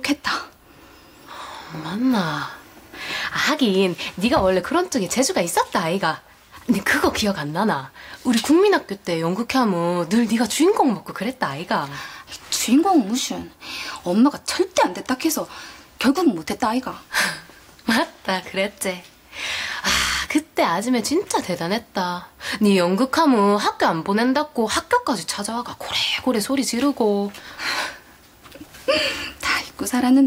행복했다. 맞나? 하긴 네가 원래 그런 쪽에 재주가 있었다 아이가. 근데 그거 기억 안 나나? 우리 국민학교 때 연극회 하면 늘 네가 주인공 먹고 그랬다 아이가. 주인공은 무슨 엄마가 절대 안 됐다 해서 결국 못했다 아이가 맞다 그랬지 아 그때 아줌에 진짜 대단했다 네 연극하면 학교 안 보낸다고 학교까지 찾아와가 고래고래 소리 지르고 다 잊고 살았는데